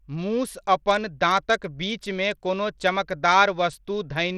मूस अपन दाँतक बीचमे कोनो चमकदार वस्तु धयने